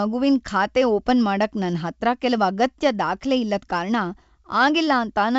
ಮಗುವಿನ್ ಖಾತೆ ಓಪನ್ ಮಾಡಕ್ ನನ್ ಹತ್ರ ಕೆಲವ್ ಅಗತ್ಯ ದಾಖ್ಲೆ ಇಲ್ಲದ್ ಕಾರಣ ಆಗಿಲ್ಲ ಅಂತ